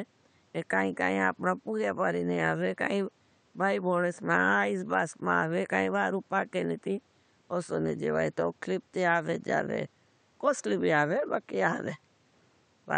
काई काई अपना पूर्या पारी नहीं आवे, काई भाई बोनस में, आईस बास में आवे, काई बारू पाके नहीं थी। उसो नजीवाई, तो ख्लिप्ते आवे कोशली भी आवे, बक्की आवे,